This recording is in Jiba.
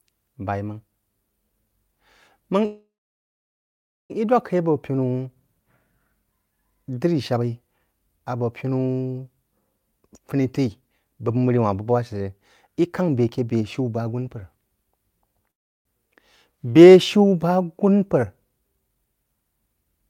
B’aí máng. Máng, í dwak-kaī abō pinú diri sháb-í, abō pinú fúní t’eí, bəg məri wanh bú ba shə, ī kang bē aké bē-shiú bəg agūn’mpər- bē-shiú bəg agūn-mpər